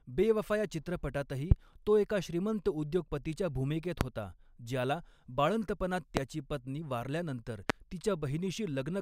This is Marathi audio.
बेवफा या चित्रपटातही तो एका श्रीमंत उद्योगपतीच्या भूमिकेत होता, ज्याला, बाळंतपणात त्याची पत्नी वारल्यानंतर तिच्या बहिणीशी लग्न